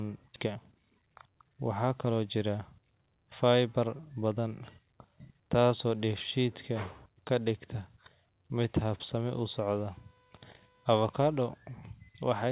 dhiigga. Waxaa kaloo ku jira fiber badan, taasoo dheefshiidka ka dhigta mid habsami u socda. Avocado waxay